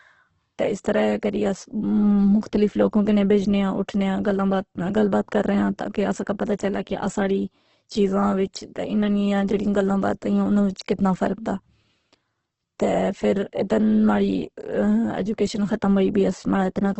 تے اس طرح کری اس مختلف لوکوں کنے بیجنیاں اٹھنیاں گلاں بات گل بات کرے آں تاکہ آسا کا پتہ چلے کہ اساڑی چیزاں وچ تہ اناں نیاں جڑی گلاں باتاں ہیاں اناں وچ کتنا فرق دا۔ تہ فر اتن ماڑی ایڈوکیشن ختم ہوئی بی ایس ماڑا اتنا